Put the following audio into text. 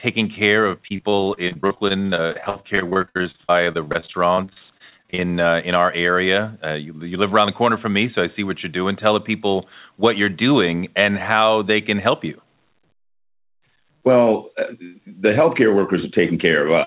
taking care of people in Brooklyn, uh, healthcare workers via the restaurants in uh, in our area. Uh, you, you, live around the corner from me, so I see what you're doing. Tell the people what you're doing and how they can help you. Well, uh, the healthcare workers are taking care of